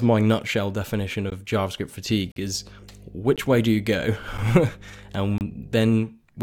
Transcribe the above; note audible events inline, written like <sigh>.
my nutshell definition of JavaScript fatigue: is which way do you go, <laughs> and then